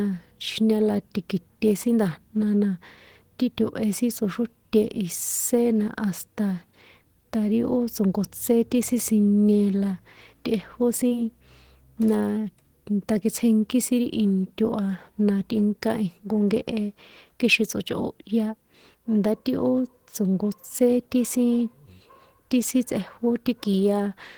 tsjixijña la ti̱ki̱te sin nda̱jna la títo̱he sin tsoxróte isé na hasta, ta̱ ri ó tso̱nkotsé ti sin sinie la, tꞌejó sin, naaaa, ntakitsjenkí sin ri into a, na tꞌinka ijnko nkehe kixin tso̱chóhya ndá ti ó tso̱nkotsé ti sin, ti sin tsꞌejó ti kia